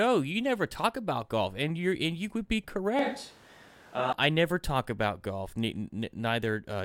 Joe, you never talk about golf, and you and you would be correct. Uh, I never talk about golf. neither uh,